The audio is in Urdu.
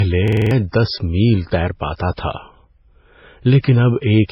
پہلے میں دس میل تیر پاتا تھا لیکن اب ایک